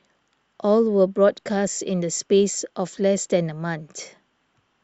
all were broadcast in the space of less than a month